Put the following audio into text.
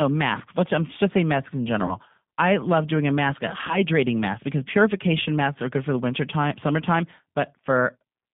no masks. Let's. I'm just saying masks in general. I love doing a mask, a hydrating mask, because purification masks are good for the winter time, summertime, but for